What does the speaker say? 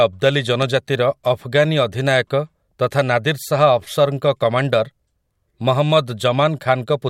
ଅବ୍ଦାଲୀ ଜନଜାତିର ଅଫ୍‌ଗାନି ଅଧିନାୟକ ତଥା ନାଦିର୍ ଶାହ୍ ଅଫ୍‌ଶର୍‌ଙ୍କ କମାଣ୍ଡର୍, ମହମ୍ମଦ୍ ଜମାନ୍ ଖାନ୍‌ଙ୍କ